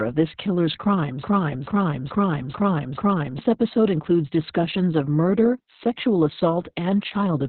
of this killer's crimes, This episode includes discussions of murder, sexual assault, and child